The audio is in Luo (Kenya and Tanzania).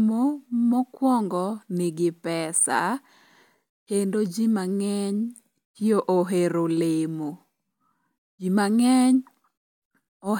mokwongo nigi pesa kendo ji mang'eny ti ohero olemo. Ji mang'eny